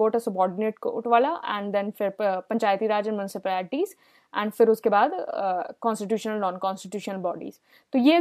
court और subordinate court वाला and then फिर Panchayati Raj and municipalities and फिर उसके बाद कॉन्स्टिट्यूशनल नॉन कॉन्स्टिट्यूशनल बॉडीज़ तो ये